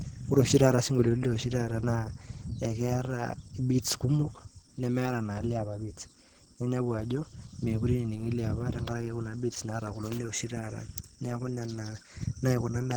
ore oshi sinkoliotin looshi taata naa ekeata bits kumok nemeata naa liapa bits. Ninepu ajo mekure ening'i liapa tengaraki naa bits naata leoshi taata neaku nena naaikuna